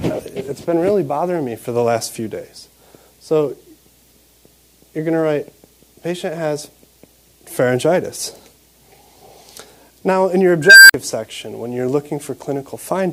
it's been really bothering me for the last few days. So you're going to write, patient has pharyngitis. Now, in your objective section, when you're looking for clinical findings,